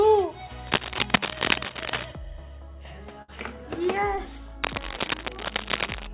true. Yes.